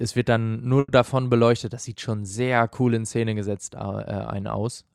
es wird dann nur davon beleuchtet. Das sieht schon sehr cool in Szene gesetzt äh, ein aus.